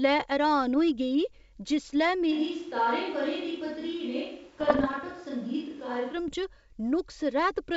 हैरान होई गेई जिसलै मेरी सतारें ब'रें दी भतरीऽ ने कर्नाटक संगीत कार्यक्रम च नुक्स रैह्त